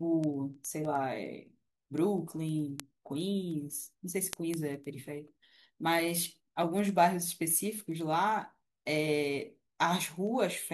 o, sei lá, é Brooklyn, Queens, não sei se Queens é periférico, mas alguns bairros específicos lá, é, as ruas